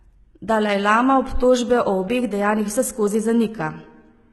Dalajlama obtožbe o obeh dejanjih vseskozi zanika.